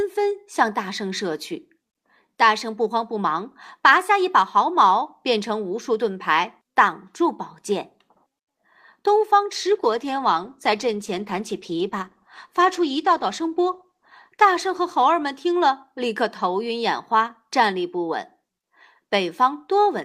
纷向大圣射去。大圣不慌不忙，拔下一把毫毛，变成无数盾牌，挡住宝剑。东方持国天王在阵前弹起琵琶，发出一道道声波。大圣和猴儿们听了，立刻头晕眼花，站立不稳。北方多闻